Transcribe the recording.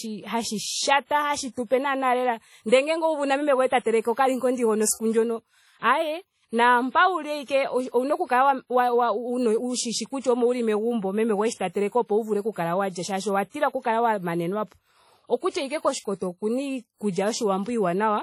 hashi shata. hashitu pe naana lela. ndele ngele owuuvu na meme goye ta teleke okalinkondi hono siku nndyono aaye. naampa wuli ashike owushi owuna oku kala wa- wa- wa wuna wu shishi kutya omo wuli megumbo meme oye sho ta teleke opo wu vule oku kala wa lya shaashi owa tila oku kala wa manenwapo. Okutya ashike koshkoto okuna iikulya yoshiwambo iiwanawa